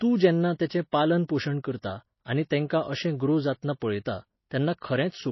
तूं जेन्ना तेंचे पालन पोशण करता, आनी तेंका अशें ग्रो जातना पळयता, तेन्ना खरेंच